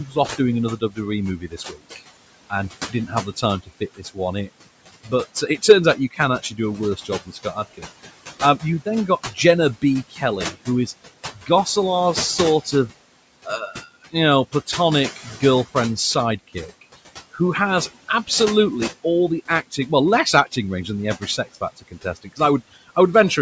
was off doing another WWE movie this week, and didn't have the time to fit this one in. But it turns out you can actually do a worse job than Scott Adkins. Um, you've then got Jenna B. Kelly, who is Gosselaar's sort of, uh, you know, platonic girlfriend sidekick, who has absolutely all the acting, well, less acting range than the average Sex Factor contestant. Because I would, I would venture